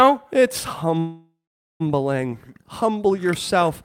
know? It's humbling. Humble yourself,